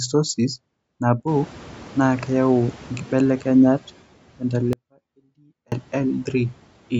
dysostosis nabo, naa keyau inkibelekenyat tentalipa eDLL3e.